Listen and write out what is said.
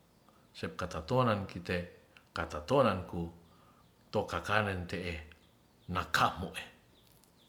Sepkatatonan kite katatonanku to kakanen te'e naka'mue.